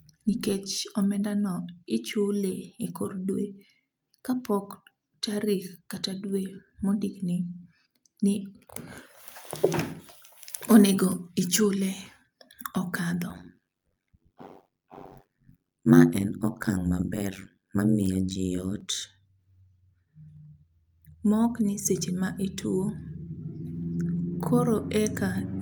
nikech omendano ichule e kor dwe kapok tarik kata dwe mondikni ni monego ichule okalo. Ma en okang' maber mamiyoji yot, mok ni seche ma ituwo, koro eka